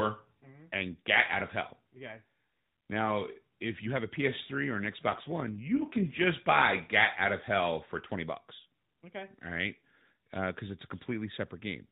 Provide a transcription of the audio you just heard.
and get out of hell. Okay. Now, if you have a PS3 or an Xbox One, you can just buy Gat Out of Hell for 20 bucks. Okay. All right. Because uh, it's a completely separate game.